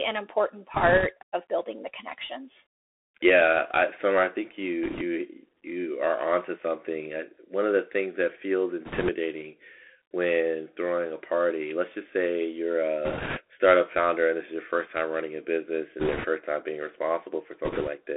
an important part of building the connections yeah, I, Sommer, I think you you you are onto something. one of the things that feels intimidating when throwing a party, let's just say you're a startup founder and this is your first time running a business and your first time being responsible for something like